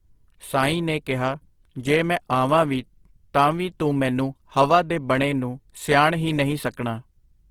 ਸਾਈਂ ਨੇ ਕਿਹਾ, ਜੇ ਮੈਂ ਆਵਾਂ ਵੀ ਤਾਂ ਵੀ ਤੂੰ ਮੈਨੂੰ ਹਵਾ ਦੇ ਬਣੇ ਨੂੰ ਸਿਆਣ ਹੀ ਨਹੀਂ ਸਕਣਾ.